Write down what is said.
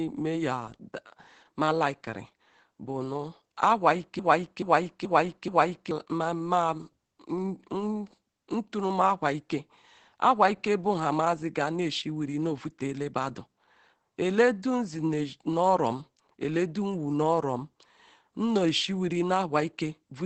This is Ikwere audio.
owha ike ntorum awheke bwha meshe wiri nza voite elebadu eledum zi nu orom eledum wu nu orom nhe she wiri nu awha ike